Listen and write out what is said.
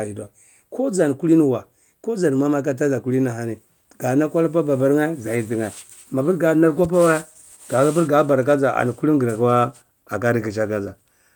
mai ko zani kulini wa ko zani mama aka tada kulini ahani ganakwapa ana babarye zayiditiyeh mapiri gana kwapa wa gawul ga bara aka. Ja ani kullum gira ka rehichi aka za